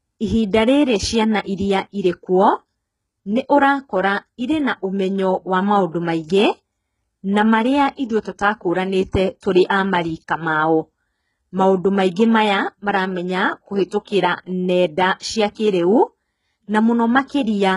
ihinda rĩrĩ ciana irĩ kuo, nĩũrakora ĩrĩ naũmenyo wa maũndũ maingĩ na marĩa ithũĩ tũtakũranĩte tũrĩ amarika mao, maũndũ maingĩ maya maramenya kũhĩtũkĩra nenda cia kĩrĩu na mũno makĩrĩa